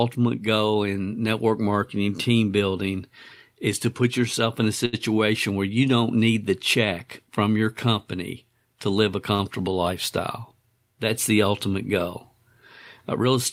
ultimate goal in network marketing, team building, is to put yourself in a situation where you don't need the check from your company to live a comfortable lifestyle. That's the ultimate goal. Uh, real